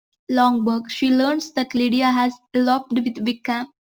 Longbourn, she learns that Lydia has eloped with Wickham.